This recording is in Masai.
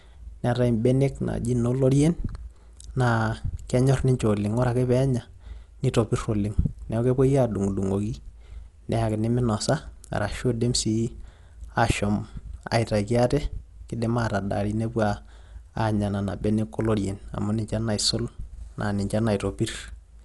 neetae ibenek naaji ino lorien, ore ake peenya nepiru oleng. neeku kepuoi aadung'idung'oki. neyakini minosa. naa kidim ashomo atadaari nepuo anya nena benek olorien.